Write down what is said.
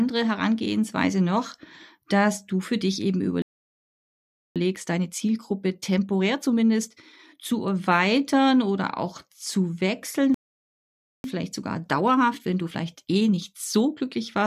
andere Herangehensweise noch, dass du für dich eben überlegst, deine Zielgruppe temporär zumindest zu erweitern oder auch zu wechseln, vielleicht sogar dauerhaft, wenn du vielleicht eh nicht so glücklich